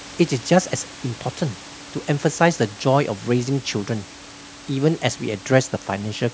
it's just as important to emphasise the joy of raising children even as we address the financial